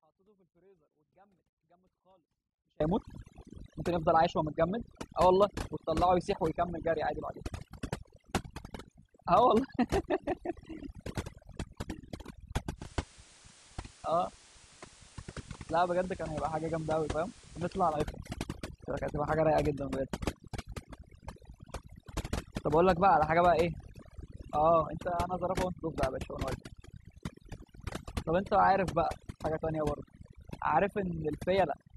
هيموت ممكن يفضل عايش وهو متجمد اه والله وتطلعه يسيح ويكمل جري عادي بعدين اه والله اه لا بجد كان هيبقى حاجه جامده قوي فاهم ونطلع لما يخلص تبقى كانت تبقى حاجه رايقه جدا بجد طب اقول لك بقى على حاجه بقى ايه اه انت انا زرافه وانت ضفدع يا باشا ونودي طب انت عارف بقى حاجه تانية برضو عارف ان الفيله